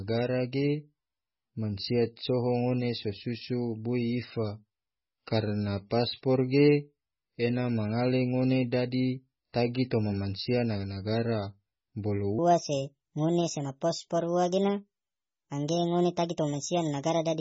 nagara ge mansia coho ngone so susu bui ifa, karana paspor ge ena mangale ngone dadi tagi toma mansia na nagara, bolo ua se ngone sema paspor ua gena angge ngone tagi toma mansia na nagara dadi